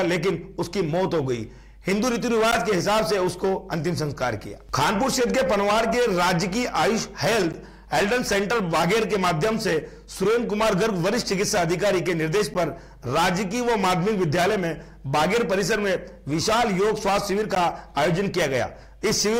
लेकिन उसकी मौत हो गई हिंदू रीति रिवाज के हिसाब से उसको अंतिम संस्कार किया खानपुर क्षेत्र के पनवार के राज्य की आयुष हेल्थ एल्डन सेंटर बागेर के माध्यम से सुरेंद्र कुमार गर्ग वरिष्ठ चिकित्सा अधिकारी के निर्देश पर राज्य की व माध्यमिक विद्यालय में बागेर परिसर में विशाल योग स्वास्थ्य शिविर का आयोजन किया गया इस शिविर